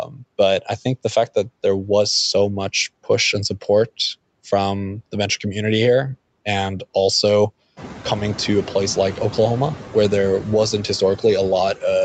but I think the fact that there was so much push and support from the venture community here, and also coming to a place like Oklahoma, where there wasn't historically a lot